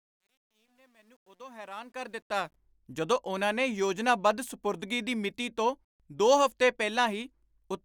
ਮੇਰੀ ਟੀਮ ਨੇ ਮੈਨੂੰ ਉਦੋਂ ਹੈਰਾਨ ਕਰ ਦਿੱਤਾ ਜਦੋਂ ਉਨ੍ਹਾਂ ਨੇ ਯੋਜਨਾਬੱਧ ਸਪੁਰਦਗੀ ਦੀ ਮਿਤੀ ਤੋਂ ਦੋ ਹਫ਼ਤੇ ਪਹਿਲਾਂ ਹੀ